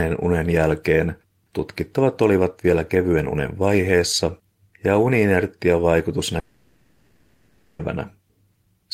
unen jälkeen tutkittavat olivat vielä kevyen unen vaiheessa ja uniinerttia vaikutus lievänä.